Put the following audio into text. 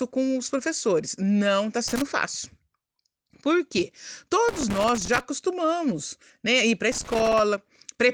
com os professores. Não está sendo fácil. Por quê? Todos nós já acostumamos, né, ir para a escola,